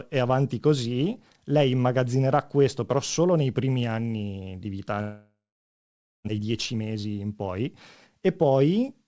e avanti così, lei immagazzinerà questo, però solo nei primi anni di vita, anzi dieci mesi in poi, e poi